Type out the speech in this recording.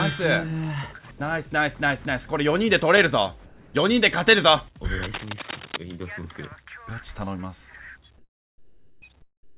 イスナイスナイスナイスナイスこれ4人で取れるぞ4人で勝てるぞお願いしてもいいですか Windows 向くガチ頼みます